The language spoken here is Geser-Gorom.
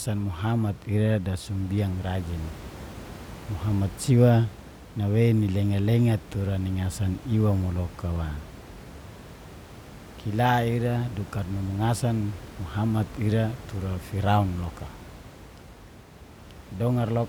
ngasan muhammad ira dasumbiang rajin. Muhammad siwa nawei ni lenga-lenga tura ni ngasan iwa mo loka wa, kila ira dukar numu ngasan a muhammad ira tura firaun loka dongar